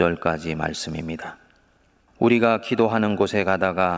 말씀입니다. 우리가 기도하는 곳에 가다가